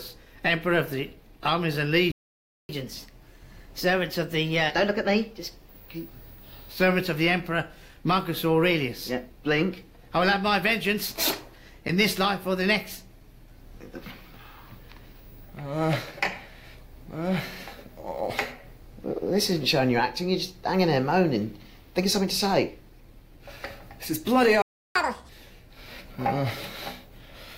Emperor of the Armies and Legions servants of the. Uh, Don't look at me. Just keep. Servants of the Emperor Marcus Aurelius. Yeah, blink. I will have my vengeance in this life or the next. Uh, uh, oh. This isn't showing you acting. You're just hanging there moaning, thinking something to say. This is bloody horrible. Uh,